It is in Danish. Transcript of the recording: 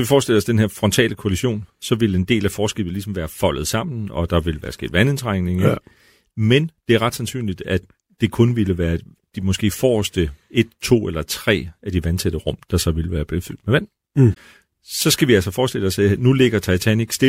vi forestiller os den her frontale kollision, så vil en del af forskibet ligesom være foldet sammen, og der vil være sket vandindtrængning. Ja. Men det er ret sandsynligt, at det kun ville være de måske forreste et, to eller tre af de vandtætte rum, der så ville være blevet fyldt med vand. Mm. Så skal vi altså forestille os, at nu ligger Titanic